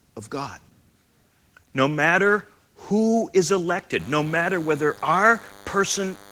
of God. No matter who is elected, no matter whether our person